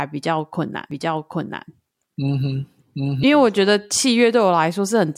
比较困难。嗯哼，因为我觉得器乐对我来说是很